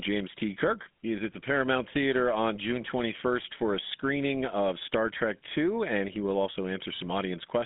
James T. Kirk. He is at the Paramount Theater on June 21st for a screening of Star Trek II, and he will also answer some audience